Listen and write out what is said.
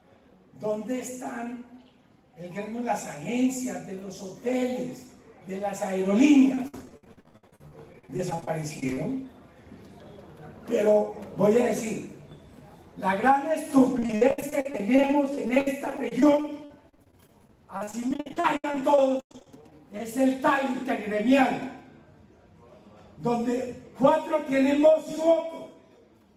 ¿Dónde están el las agencias, de los hoteles, de las aerolíneas? Desaparecieron. Pero voy a decir, la gran estupidez que tenemos en esta región, así me caigan todos, es el tal intergremial, donde cuatro tenemos voz